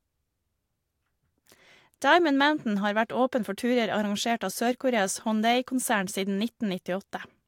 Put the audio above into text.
Diamond Mountain har vært åpen for turer arrangert av Sør-Koreas Hyundai-konsern siden 1998.